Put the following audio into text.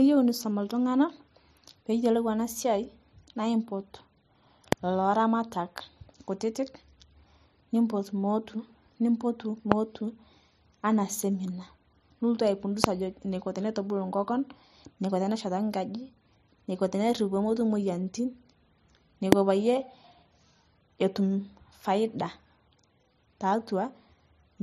Tiniyeu nisuum ltung'ana pee eiyeloou ana siai naa ipoot looramat nkutitik niipoot meotuu, nipootu meotuu ana semina nilootu aifundus neikoo tenetubuul nkookon, neikoo teneshaataki nkaaji neikoo teneriip pee meetuum moyiriatin. Neikoo peiye etuum faida taatu